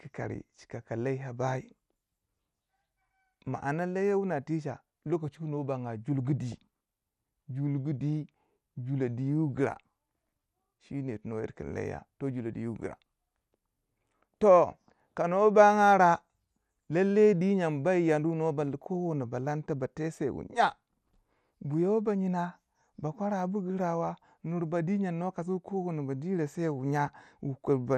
kikari chaka laiya bai ma anda laiya wuna ticha lokachi wuno banga jur gu di julgu di julo di wu gira shineh yir ti nwo yir kun laiya to jilodi wu gira, toh ka nuwa banga da lailai di nyangu bai yandi ko wono ba lanta ba teu seh wu nya, goroyo ba nyina bakora bu gurawa, nurba di nyangu nor kashi ko wono ba diro se wu nya ba